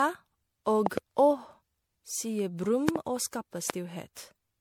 og "Åh!", sier Brumm og skaper stillhet.